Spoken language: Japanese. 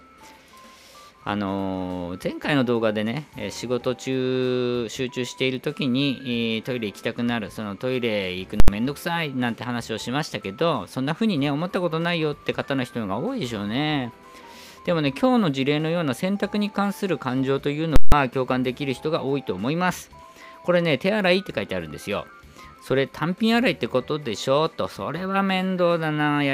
あの前回の動画でね、仕事中集中している時にトイレ行きたくなる、そのトイレ行くのめんどくさいなんて話をしましたけど、そんな風にね、思ったことないよって方の人が多いでしょうね。でもね、今日の事例のような選択に関する感情というのは共感できる人が多いと思います。これね、手洗いって書いてあるんですよ。それ単品洗いってことでしょと、それは面倒だな、や